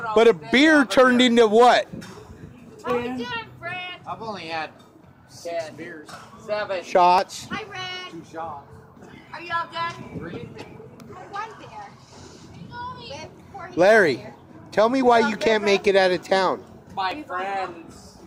no. But a beer turned a beer. into what? How you doing, friend? I've only had six Ten. beers. Seven. Shots. Hi, Red. Two shots. Are you all done? I went there. Larry, tell me why you can't make it out of town. My friends.